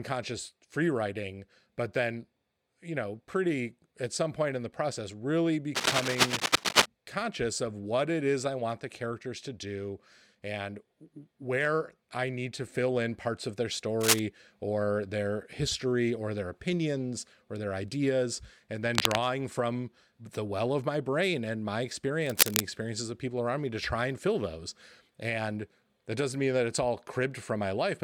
unconscious free writing, but then you know, pretty at some point in the process, really becoming conscious of what it is I want the characters to do and where I need to fill in parts of their story or their history or their opinions or their ideas, and then drawing from the well of my brain and my experience and the experiences of people around me to try and fill those. And that doesn't mean that it's all cribbed from my life,